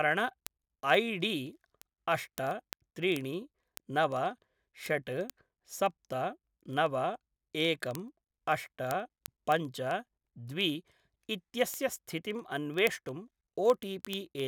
I D अष्ट त्रीणि नव षट् सप्त नव एकम् अष्ट पञ्च द्वे इत्यस्य स्थितिम् अन्वेष्टुम् ओटिपि